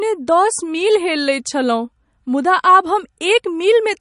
दश मील हेलि लैत छलहुँ मुदा आब एक मीलमे